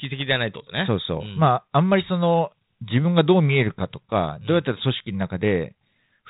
的ではないってことね。そうそう。うん、まあ、あんまりその、自分がどう見えるかとか、どうやったら組織の中で